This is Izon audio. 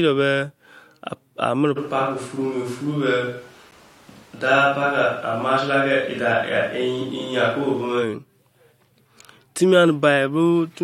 de men a. mene pake fro, dan march yoi e dan yoi mu timi ba biboro